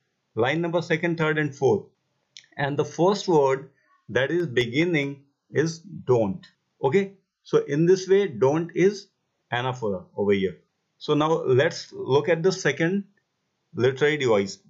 line number second third and fourth and the first word that is beginning is don't okay so in this way don't is anaphora over here so now let's look at the second literary device